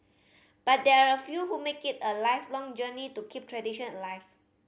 but there are a few who make it a lifelong journey to keep tradition alive